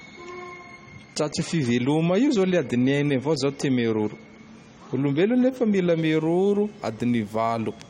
Tratry fiveloma io zao le adiny eny avao ty miroro. Olombelo nefa miroro adiny valo.